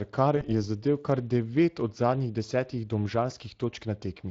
košarkar je zadel kar devet od zadnjih desetih domžalskih točk na tekmi.